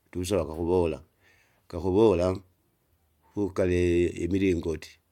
tusawa gakuwola, gakuwola? hukaee imilingoti,